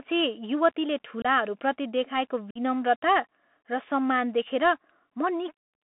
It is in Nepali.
युवतीले ठुलाहरूप्रति देखाएको विनम्रता र सम्मान देखेर म निकै